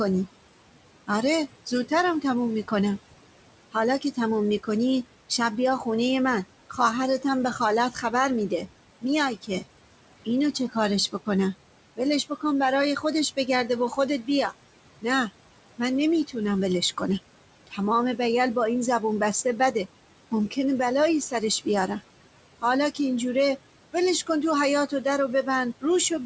میکنی. آره زودترم تموم میکنم حالا که تموم میکنی شب بیا خونه من خواهرتم به خالت خبر میده میای که اینو چه کارش بکنم ولش بکن برای خودش بگرده و خودت بیا نه من نمیتونم ولش کنم تمام بیل با این زبون بسته بده ممکنه بلایی سرش بیارم حالا که اینجوره ولش کن تو حیات و در و ببند روش و بیا